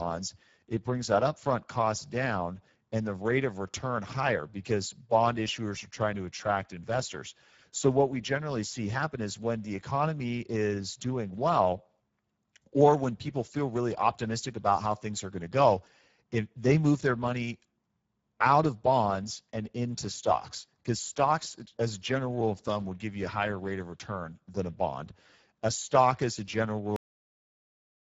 bonds, it brings that upfront cost down and the rate of return higher because bond issuers are trying to attract investors. So, what we generally see happen is when the economy is doing well, or when people feel really optimistic about how things are going to go, if they move their money out of bonds and into stocks because stocks, as a general rule of thumb, would give you a higher rate of return than a bond a stock, as a general rule